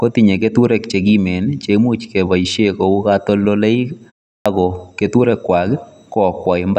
kotinye keturek che kimen che imuch keboishen koukatoltoleik ak ko keturekwak ko akwai